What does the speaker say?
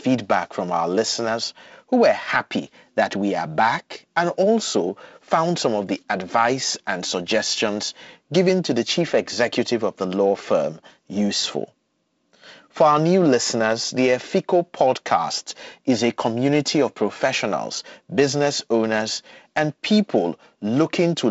feedback from our listeners who were happy that we are back and also found some of the advice and suggestions given to the chief executive of the law firm useful. For our new listeners, the Efiko podcast is a community of professionals, business owners, and people looking to